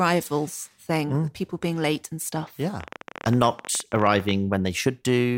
arrivals thing, mm. people being late and stuff. Yeah. And not arriving when they should do,